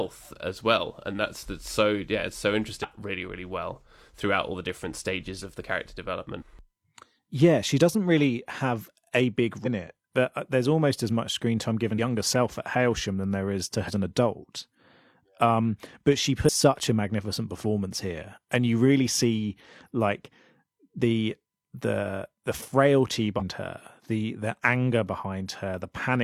health as well and that's that's so yeah it's so interesting really really well throughout all the different stages of the character development yeah she doesn't really have a big in it but uh, there's almost as much screen time given younger self at Hailsham than there is to as an adult um, but she puts such a magnificent performance here and you really see like the the the frailty behind her, the the anger behind her, the panic